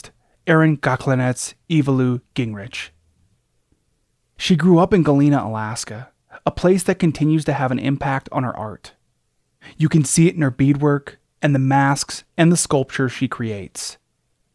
Erin Ggaadimits Ivalu Gingrich. She grew up in Galena, Alaska, a place that continues to have an impact on her art. You can see it in her beadwork and the masks and the sculptures she creates.